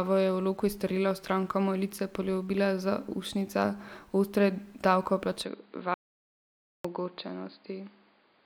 je v loku izstrelilo vstran, ko mu je lice poljubila zaušnica ostre davkoplačevalske ogorčenosti.